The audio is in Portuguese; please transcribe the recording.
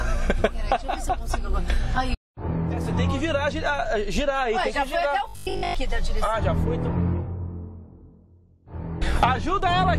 deixa eu ver se eu consigo agora. Aí. É, você tem que virar, girar, ah, eh, girar aí. Ué, tem já que foi girar. até o fim aqui da direção. Ah, já foi então. Ajuda ela